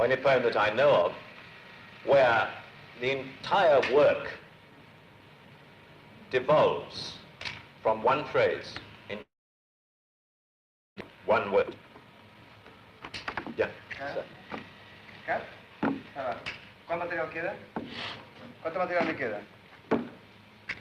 or any poem that I know of, where the entire work devolves from one phrase, indeed, one word. Yeah. ¿Cut? Ah, material queda? ¿Cuánto material me queda?